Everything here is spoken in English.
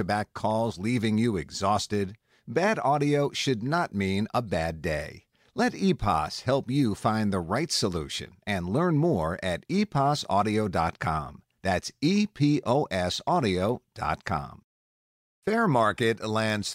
back calls leaving you exhausted? Bad audio should not mean a bad day. Let EPOS help you find the right solution and learn more at eposaudio.com. That's E P O S audio.com. Fairmarkit lands